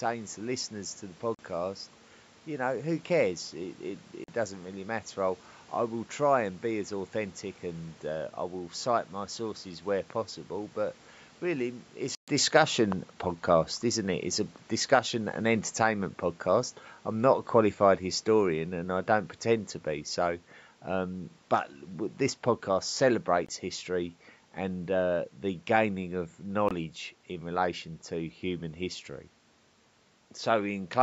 the listeners to the podcast, you know, who cares? It, it, it doesn't really matter. I'll, I will try and be as authentic and uh, I will cite my sources where possible. But really, it's discussion podcast, isn't it? It's a discussion and entertainment podcast. I'm not a qualified historian and I don't pretend to be. So, um, but this podcast celebrates history and uh, the gaining of knowledge in relation to human history so in